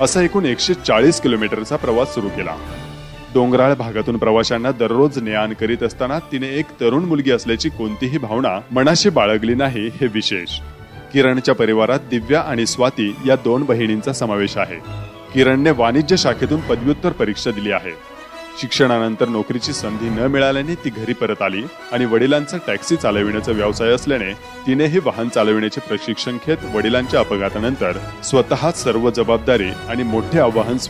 असा एकूण एकशे चाळीस किलोमीटरचा प्रवास सुरू केला डोंगराळ भागातून प्रवाशांना दररोज ने आण करीत असताना तिने एक तरुण मुलगी असल्याची कोणतीही भावना मनाशी बाळगली नाही हे विशेष किरणच्या परिवारात दिव्या आणि स्वाती या दोन बहिणींचा समावेश आहे किरणने वाणिज्य शाखेतून पदव्युत्तर परीक्षा दिली आहे शिक्षणानंतर नोकरीची संधी न मिळाल्याने ती घरी परत आली आणि वडिलांचा टॅक्सी चालविण्याचा व्यवसाय असल्याने तिनेही वाहन चालविण्याचे प्रशिक्षण घेत वडिलांच्या अपघातानंतर स्वतः सर्व जबाबदारी आणि मोठे आव्हान